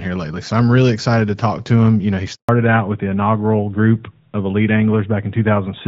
here lately. So I'm really excited to talk to him. You know, he started out with the inaugural group of elite anglers back in 2006,